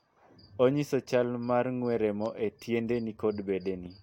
Onyiso chal mar ng'wee remo e tiendeni kod bedeni.